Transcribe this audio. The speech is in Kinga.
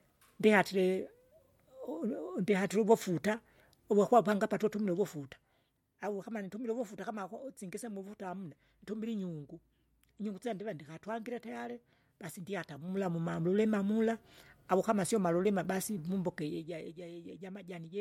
ndihatire undihatire uvufuta, uwakwapanga apa tutumile uvufuta, au ukama nitumile nitumile uvufuta nikama, kama ko usingisye muvuta amud, ntumile inyungu. Inyungu sila ndiva ndikatwangile tayare, basi ndyata mula muma mlulima au kama sio malulima basi mumboka ija- ija- ijamajani